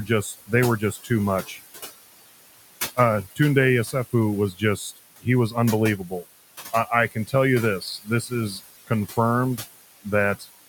just they were just too much. Uh, Tounde Yessoufou was just he was unbelievable. I, I can tell you this: this is confirmed that